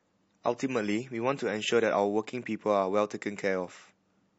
ultimately we want to ensure that our working people are well taken care of